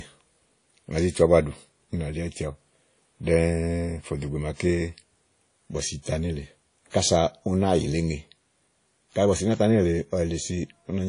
Á nàá zì tu ábua ɖù ɖɛ́ɛ́ fò do ìgbè màaké bɔ̀sì ita nélèe kása ú nàa yìlè éŋe. Kaɖi bɔ̀sì náta nélèe kása ɔwɛ yì yilisi ú nàá